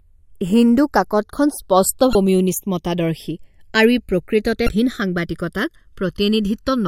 হিন্দু কাকতখন স্পষ্টভাৱে কমিউনিষ্ট মতাদৰ্শী আৰু ই প্ৰকৃততে স্বাধীন সাংবাদিকতাক প্ৰতিনিধিত্ব